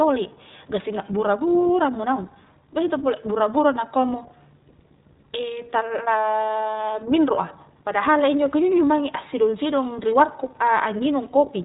tole, gassing akbura-bura mo naung, biasa intu pole akbura-bura nakua mo tala minro a, padahala injo kunjo-njo mange assidong-sidong ri warkop a, angiung kopi,